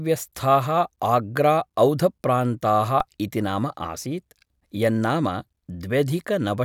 वायव्यस्थाः आग्रा औधप्रान्ताः इति नाम आसीत्, यन्नाम